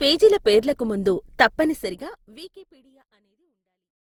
పేజీల పేర్లకు ముందు తప్పనిసరిగా వికీపీడియా అనేది ఉండాలి.